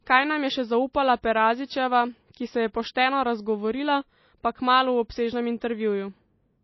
Kaj nam je še zaupala Perazićeva, ki se je pošteno razgovorila, pa kmalu v obsežnem intervjuju!